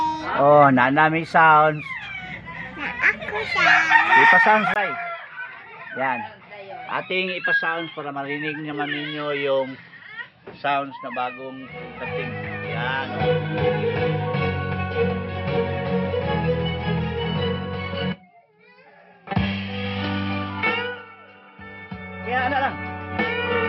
Oh, na namin sounds. Na ako sounds. Ipa-sounds, right? Yan. Ating ipa-sounds para marinig naman ninyo yung sounds na bagong dating. Yan. Yan.